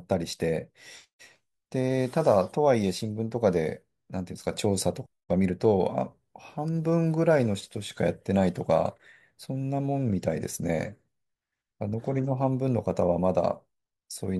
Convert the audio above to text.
ったりして、で、ただ、とはいえ新聞とかで、なんていうんですか、調査とか見ると、あ、半分ぐらいの人しかやってないとか、そんなもんみたいですね。あ残りの半分の方はまだ、そういう